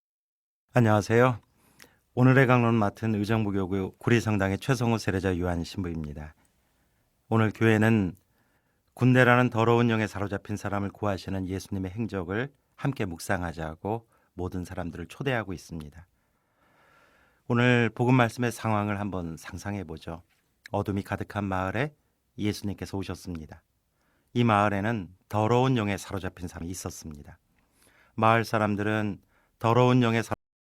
안녕하세요. 오늘의 강론 맡은 의정부교구 구리성당의 최성호 세례자 유한 신부입니다. 오늘 교회는 군대라는 더러운 영에 사로잡힌 사람을 구하시는 예수님의 행적을 함께 묵상하자고 모든 사람들을 초대하고 있습니다. 오늘 복음 말씀의 상황을 한번 상상해 보죠. 어둠이 가득한 마을에 예수님께서 오셨습니다. 이 마을에는 더러운 영에 사로잡힌 사람이 있었습니다. 마을 사람들은 더러운 영에 사로잡힌